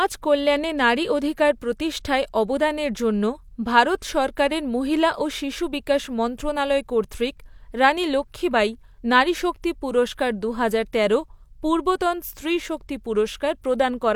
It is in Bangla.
কল্যাণে নারী অধিকার প্রতিষ্ঠায় অবদানের জন্য ভারত সরকারের মহিলা ও শিশু বিকাশ মন্ত্ৰণালয় কর্তৃক রাণী লক্ষ্মীবাঈ নারী শক্তি পুরস্কার দুহাজারতেরো পূৰ্বতন স্ত্ৰী শক্তি পুরস্কার প্ৰদান করা